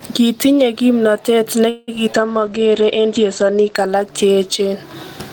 Gitinye kimnotet negitomogere en chesaniik alaak cheechen.